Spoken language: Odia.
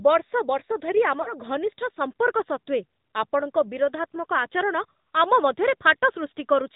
ବର୍ଷ ବର୍ଷ ଧରି ଆମର ଘନିଷ୍ଠ ସମ୍ପର୍କ ସତ୍ତ୍ୱେ ଆପଣଙ୍କ ବିରୋଧାତ୍ମକ ଆଚରଣ ଆମ ମଧ୍ୟରେ ଫାଟ ସୃଷ୍ଟି କରୁଛି।